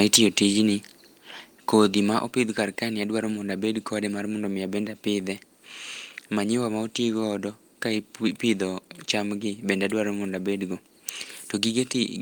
itiyo tijni, kodhi ma opidh kar kae ni adwaro mondo abed kode mar mondo mi an bende apidhe. Manyiwa ma oti godo ka ipidho cham gi bende adwaro mondo abedgo. To gige tich,